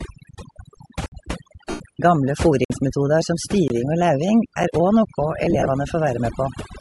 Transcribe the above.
Gamle fôringsmetodar som styving og lauving er òg noko elevane får vere med på.